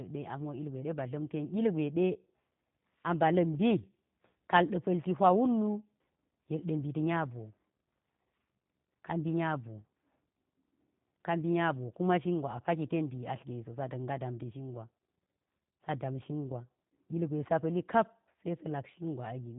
yek ɗe a mo dla̱m ten ilgwe ɗe a mbala̱n mbi kaal ɗa̱ pa̱lti hwa wul, yek ɗe mbit nya boo. Ka mbi nya boo, ka mbi nya boo ka mbi nya boo kuma shin gwa a paki ten dii atl ge so sa da̱nga daamti shin gwa, ilgwe sa pa̱li kap sa da̱nga daamti shin gwa a giɓi